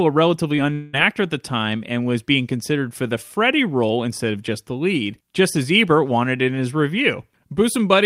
a relatively unknown actor at the time and was being considered for the Freddy role instead of just the lead, just as Ebert wanted in his review. Bosom Buddies